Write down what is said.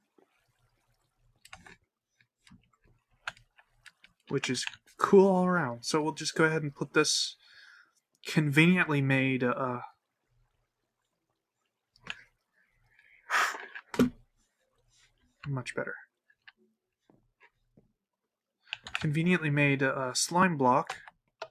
Which is cool all around. So we'll just go ahead and put this conveniently made uh, much better conveniently made a slime block.